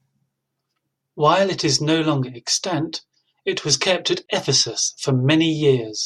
While it is no longer extant, it was kept at Ephesus for many years.